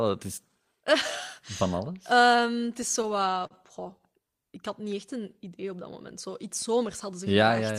Het is van alles. Ehm, het is zo ik had niet echt een idee op dat moment. Zo, iets zomers hadden ze ja, Ja,